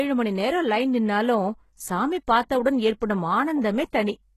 ஏழு மணி நேரம் லைன் நின்னாலும் சாமி பார்த்தவுடன் ஏற்படும் ஆனந்தமே தனி.